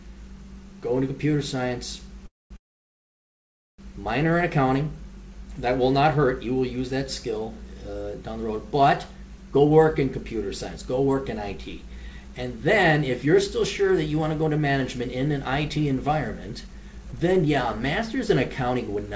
go into computer science, minor in accounting. That will not hurt. You will use that skill uh, down the road. But go work in computer science. Go work in IT. And then, if you're still sure that you want to go into management in an IT environment, then yeah, master's in accounting would